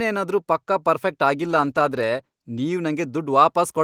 ಏನಾದ್ರೂ ಪಕ್ಕಾ ಪರ್ಫೆಕ್ಟ್ ಆಗಿಲ್ಲ ಅಂತಾದ್ರೆ, ನೀವ್ ನಂಗೆ ದುಡ್ಡ್ ವಾಪಸ್